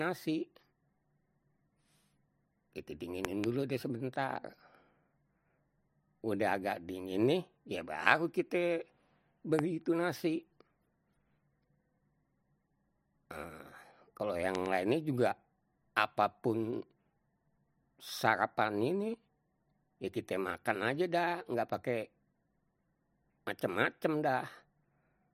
nasi. Kite dinginin dulu dah sebentar, udah agak dingin nih, ya baru kite beri tuh nasi. kalau yang lainnya juga, apapun sarapan ini, ya kite makan aje dah, nggak pake macem macem dah.